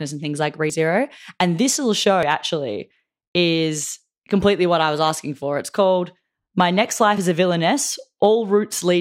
and things like ReZero. And this little show actually is completely what I was asking for. It's called My Next Life as a Villainess All Routes Lead